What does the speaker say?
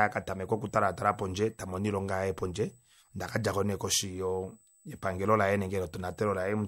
akatameka okutala tala pondje tamono oilonga pondje onda kadjako nee koshi yepangelo laye nenge letonatelo laye